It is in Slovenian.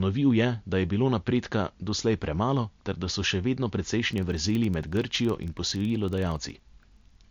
Ponovil je, da je bilo napredka doslej premalo ter da so še vedno precejšnje vrzeli med Grčijo in posojilodajalci.